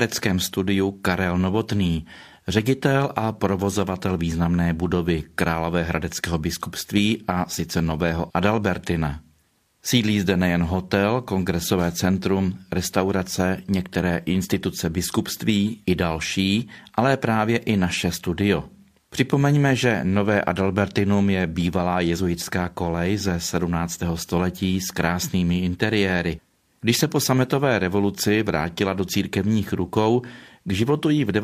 studiu Karel Novotný, ředitel a provozovatel významné budovy Královéhradeckého biskupství a sice nového Adalbertina. Sídlí zde nejen hotel, kongresové centrum, restaurace, některé instituce biskupství i další, ale právě i naše studio – Připomeňme, že Nové Adalbertinum je bývalá jezuitská kolej ze 17. století s krásnými interiéry. Když se po sametové revoluci vrátila do církevních rukou, k životu ji v